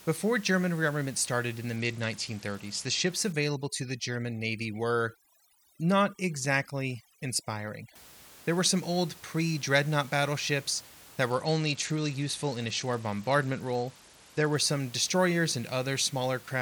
Before German rearmament started in the mid 1930s, the ships available to the German Navy were not exactly inspiring. There were some old pre dreadnought battleships that were only truly useful in a shore bombardment role. There were some destroyers and other smaller craft,